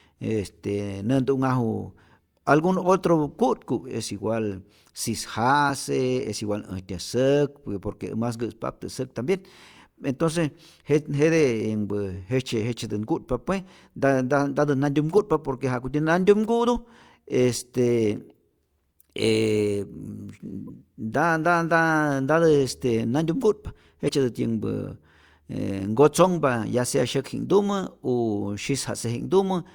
nä'ntu'nhaju algun otropä ku'tku, es igual sis ja'se, es igual äjtyä säk, por que mas nkä'spapä säk tambien, entonce jet jete yänhpä jejtzye, jejtzyetät nku'tpa pue, nta nta ntatä nanyum nku'tpa por que ja'kutyä nantyum nku'tu este e m m nta nta nta ntatä este nantyum nku'tpa, jejtzyetät yänhpä e nkotzonhpa ya sea syäkji'knhtumä u syis ja'se'ji'knhtumä